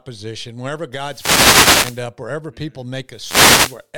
opposition. Wherever God's people stand up, wherever people make a stand, wherever